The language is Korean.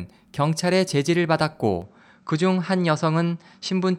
경찰의 제지를 받았고 그 중 한 여성은 신분증을